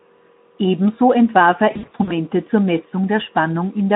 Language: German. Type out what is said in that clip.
Ebenso entwarf er Instrumente zur Messung der Spannung in der